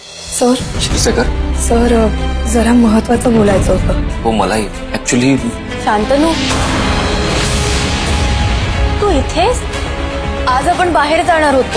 sir Shirsekar sir जरा महत्वाचं बोलायचं होतं हो मलाही ऍक्च्युली शांतनू तू इथेस आज आपण बाहेर जाणार होतो